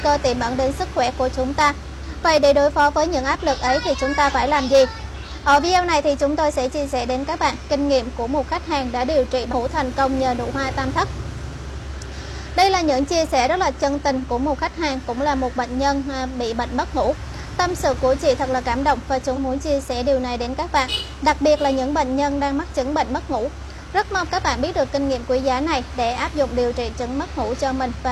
cơ tiềm ẩn đến sức khỏe của chúng ta. Vậy để đối phó với những áp lực ấy thì chúng ta phải làm gì? Ở video này thì chúng tôi sẽ chia sẻ đến các bạn kinh nghiệm của một khách hàng đã điều trị ngủ thành công nhờ nụ hoa tam thất. Đây là những chia sẻ rất là chân tình của một khách hàng cũng là một bệnh nhân à, bị bệnh mất ngủ tâm sự của chị thật là cảm động và chúng muốn chia sẻ điều này đến các bạn, đặc biệt là những bệnh nhân đang mắc chứng bệnh mất ngủ. Rất mong các bạn biết được kinh nghiệm quý giá này để áp dụng điều trị chứng mất ngủ cho mình và